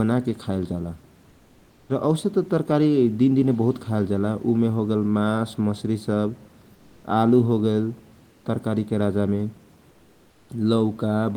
बन्नाके खाएलाजाला । र औसे त तराकारी दिन दिने बहुत खाल्लजाला औसे तरकारी दिन दिने बहुत खाएला जाला ऊ मे होगेल मास मछरी सब आलु होगल तरकारीके राजा मे लौका